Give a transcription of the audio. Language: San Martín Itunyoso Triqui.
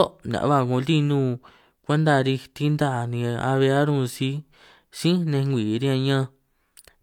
ro' ni nihia' ba 'ngo lí nun kwenta rij tinta, ni a'bbe arun' si sí nej ngwii riñan ñanj,